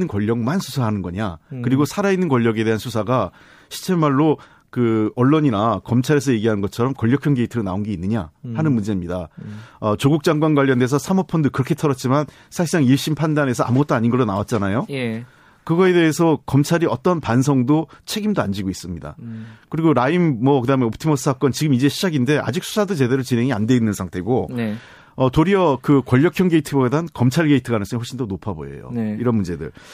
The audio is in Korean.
권력만 수사하는 거냐. 음. 그리고 살아있는 권력에 대한 수사가 시체 말로 그 언론이나 검찰에서 얘기하는 것처럼 권력형 게이트로 나온 게 있느냐 음. 하는 음. 문제입니다. 음. 어, 조국 장관 관련돼서 사모펀드 그렇게 털었지만 사실상 1심 판단에서 아무것도 아닌 걸로 나왔잖아요. 예. 그거에 대해서 검찰이 어떤 반성도 책임도 안 지고 있습니다. 음. 그리고 라임 뭐 그다음에 옵티머스 사건 지금 이제 시작인데 아직 수사도 제대로 진행이 안 돼 있는 상태고 네. 어, 도리어 그 권력형 게이트보다는 검찰 게이트 가능성이 훨씬 더 높아 보여요. 네. 이런 문제들.